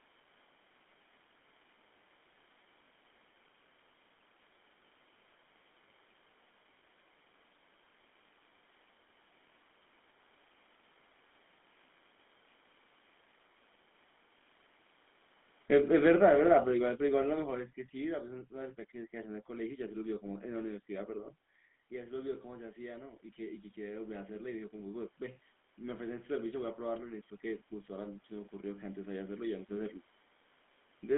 Es, es verdad, es verdad, pero igual, pero igual lo mejor es que sí, la persona la persona que, que hace en el colegio ya se lo olvidó como, en la universidad, perdón, y ya se lo olvidó cómo se hacía, ¿no? Y que, y que quiere volver a hacerlo y dijo como, "Bueno, ve, me ofrecen este servicio, voy a probarlo en esto que justo ahora se me ocurrió que antes sabía hacerlo y ya no sé hacerlo.